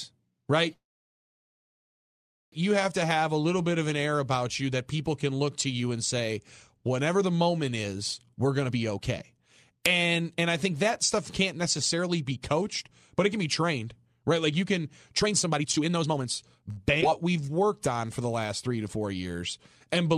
right? You have to have a little bit of an air about you that people can look to you and say, Whenever the moment is, we're going to be okay. And and I think that stuff can't necessarily be coached, but it can be trained, right? Like you can train somebody to in those moments bank what we've worked on for the last three to four years and